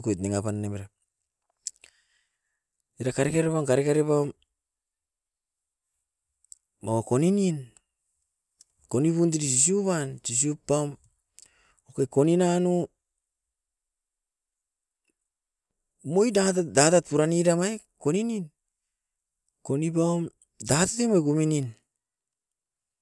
tukuit nanga pan nam era. Era kareke rowan, kareke ripaum mauko ninin konibun tini sisiuban, sisiup pam. Oke konin nanou muidadat, dadat puran ni rangai koni nin. Koni paun, datetina konin nin,